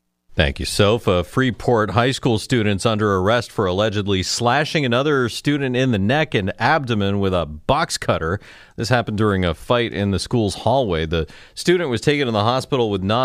Thank you, A uh, Freeport High School students under arrest for allegedly slashing another student in the neck and abdomen with a box cutter. This happened during a fight in the school's hallway. The student was taken to the hospital with non